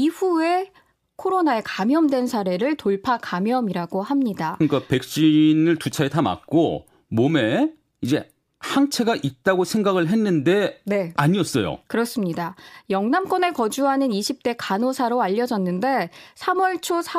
이후에 코로나에 감염된 사례를 돌파 감염이라고 합니다. 그러니까 백신을 두 차례 다 맞고 몸에 이제 항체가 있다고 생각을 했는데 네. 아니었어요. 그렇습니다. 영남권에 거주하는 20대 간호사로 알려졌는데 3월 초,